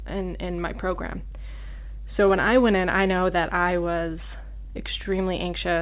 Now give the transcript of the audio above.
in, in my program. So when I went in, I know that I was extremely anxious,